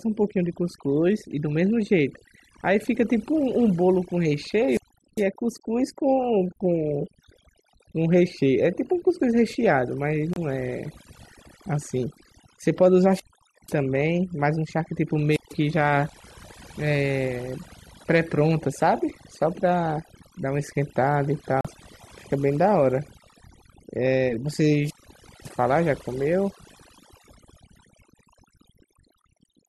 um pouquinho de cuscuz e do mesmo jeito. Aí fica tipo um, um bolo com recheio, é cuscuz com, com, com recheio. É tipo um cuscuz recheado, mas não é assim. Você pode usar também, mas um charque tipo meio que já é pré-pronta, sabe? Só pra dar uma esquentada e tal. Fica bem da hora. É, você falar? Já comeu?